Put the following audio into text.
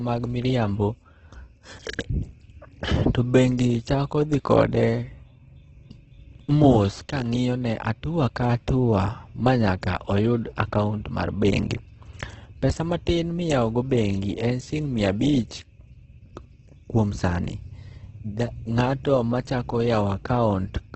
mar miriambo to bengi chako dhi kode mos ka ng'iyo ne hatua ka hatua ma nyaka oyud akaunt mar bengi. Pesa matin mi iyawo go bengi en sing mia abich kuom sani. Ng'ato ma chako yawo akaunt